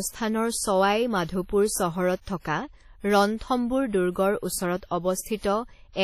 ৰাজস্থানৰ চৱাই মাধোপুৰ চহৰত থকা ৰণথম্বোৰ দূৰ্গৰ ওচৰত অৱস্থিত